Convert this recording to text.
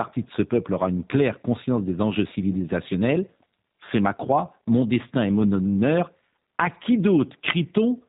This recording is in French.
partie de ce peuple aura une claire conscience des enjeux civilisationnels. C'est ma croix, mon destin et mon honneur. À qui d'autre crie-t-on